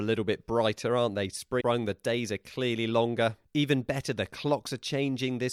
a little bit brighter, aren't they? Spring sprung, the days are clearly longer. Even better, the clocks are changing this